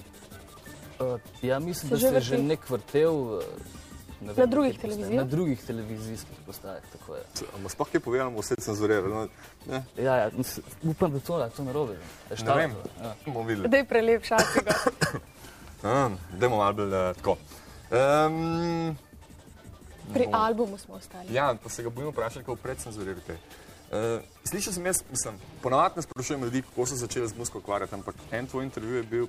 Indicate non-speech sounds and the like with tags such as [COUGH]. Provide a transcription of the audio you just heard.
Uh, ja, mislim, se da se je že nek vrtel. Uh, Na, na drugih televizijah? Na drugih televizijskih postajah. Ampak sploh kaj povedano, vse cenzurirano. Ja, ja, upam, da to ne to narobe. Šta vem? Ja. Da je prelep šat. [COUGHS] Demo malo bolj eh, tako. Um, Pri bomo. albumu smo ostali. Ja, pa se ga bomo vprašali, kako predcenzurirate. Uh, eh, Slišal sem jaz, mislim, ponovadi sprašujem ljudi, kako so začeli z muziko ukvarjati, ampak en tvoj intervju je bil,